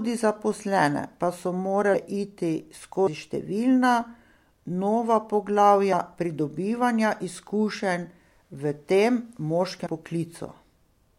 Tudi zaposlene pa so morale iti skozi številna nova poglavja pridobivanja izkušenj v tem moškem poklicu.